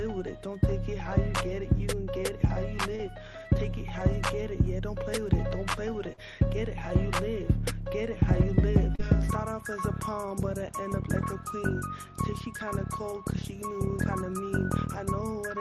calm, but I end up like a queen. Say she kinda cold, cause she knew kinda mean. I know what